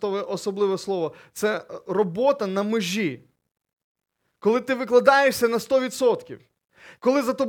особливе слово. Це е, робота на межі. Коли ти викладаєшся на 100%, коли за